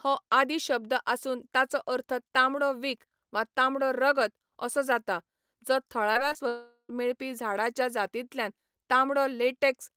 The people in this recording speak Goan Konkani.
हो आदि शब्द आसून ताचो अर्थ तांबडो विख वा तांबडो रगत असो जाता, जो थळाव्या स्वरुपांत मेळपी झाडाच्या जातींतल्यान तांबडो लॅटेक्स